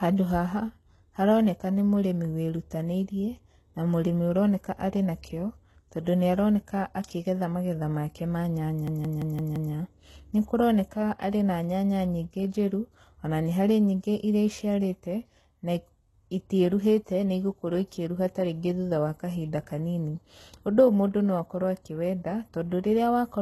Handũ haha, haroneka nĩ mũrĩmi wĩrutanĩirie, na mũrĩmi ũroneka arĩ na kĩo, tondũ nĩ aroneka akĩgetha magetha make ma nyanya. Nĩ kũroneka arĩ na nyanya nyingĩ njĩru, ona nĩ harĩ nyingĩ irĩa iciarĩte, na itiĩruhĩte, nĩ gũkorwo ikĩruha tarĩngĩ thutha wa kahinda kanini. Ũndũ ũyũ mũndũ no akorwo akĩwenda, tondũ rĩrĩa wakorwo